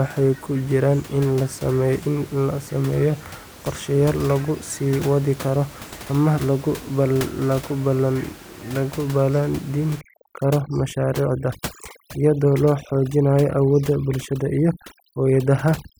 waxaa ku jira in la sameeyo qorshayaal lagu sii wadi karo ama lagu balaadhin karo mashaariicda, iyadoo la xoojinayo awoodda bulshada iyo hay’adaha